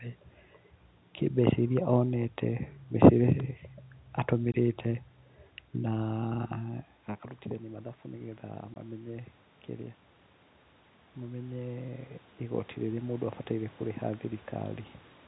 kĩ mbeca irĩa onete, mbeca irĩa atũmĩrĩte na agakarutithania mathabu, nĩgetha mamenye kĩrĩa, igoti rĩrĩa mũndũ abatiĩ kũrĩha thirikari.